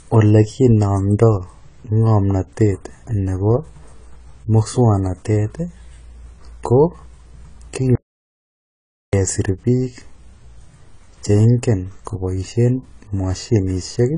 Olekimindoi ng'omnotet nebo muswongnotet ko kimuchei kesir biik cheingen koboisien mashinishek